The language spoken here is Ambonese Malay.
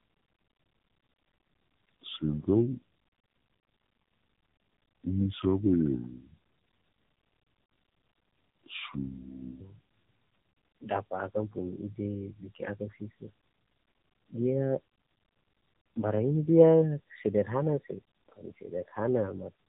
Seng tau ini siapa yang su dapa akang pung ide biking akang sisir dia barang ini dia sederhana se paleng sederhana mar